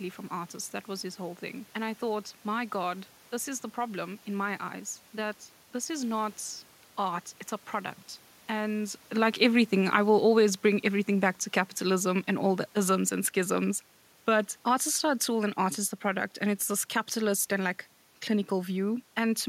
from artists. That was his whole thing. And I thought, my God, this is the problem in my eyes that this is not art, it's a product. And like everything, I will always bring everything back to capitalism and all the isms and schisms. But artists are a tool and art is the product. And it's this capitalist and like clinical view. And to